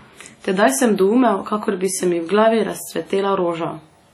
Tedaj sem doumel, kakor bi se mi v glavi razcvetela roža.